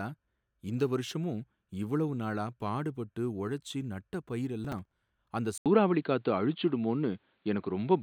இந்த வருஷமும் இவ்வளவு நாளா பாடுபட்டு உழைச்சு நட்ட பயிரெல்லாம் அந்த சூராவளிக்காத்து அழிச்சுடுமோன்னு எனக்கு ரொம்ப